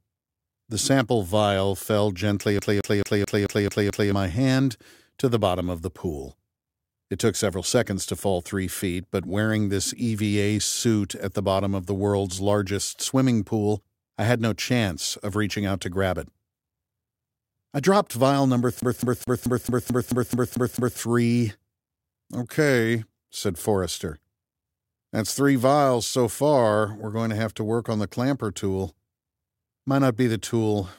The sample vial fell gently my hand to the bottom of the pool. It took several seconds to fall three feet, but wearing this EVA suit at the bottom of the world's largest swimming pool, I had no chance of reaching out to grab it. I dropped vial number three. Okay, said Forrester. That's three vials so far. We're going to have to work on the clamper tool. Might not be the tool,